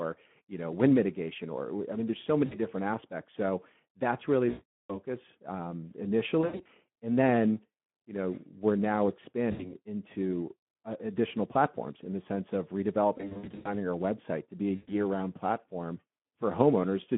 you know wind mitigation or I mean there's so many different aspects. So that's really focus um, initially, and then you know we're now expanding into uh, additional platforms in the sense of redeveloping and redesigning our website to be a year-round platform for homeowners to